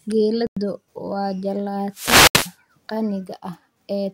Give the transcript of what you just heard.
Gelato waa jalaatada qaniga ah ee